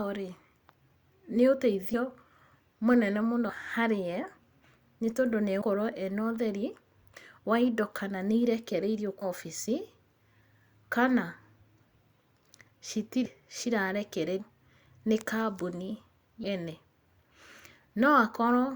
rĩ nĩ ũteithio mũnene mũno harĩ we nĩ tondũ nĩ egũkorwo ena ũtheri wa indo kana nĩ irekereirio ofici kana citirĩ cirarekererio nĩ kambuni ene. No akorwo